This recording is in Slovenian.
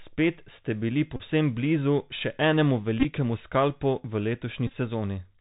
Spet ste bili povsem blizu še enemu velikemu skalpu v letošnji sezoni.